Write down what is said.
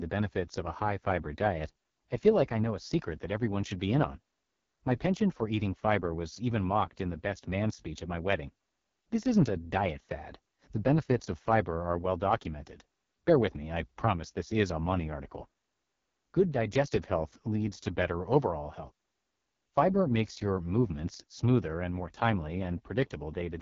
the benefits of a high fiber diet, I feel like I know a secret that everyone should be in on. My penchant for eating fiber was even mocked in the best man speech at my wedding. This isn't a diet fad. The benefits of fiber are well documented. Bear with me, I promise this is a money article. Good digestive health leads to better overall health. Fiber makes your movements smoother and more timely and predictable day to